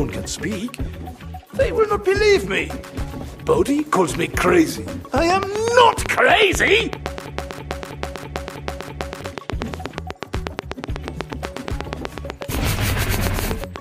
can speak, they will not believe me. Bodhi calls me crazy. I am not crazy!